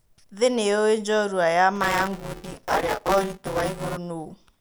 "Thĩ nĩyũĩ njorwa ya maa ya ngundi arĩa o-ritũ waigũrũ nũũ.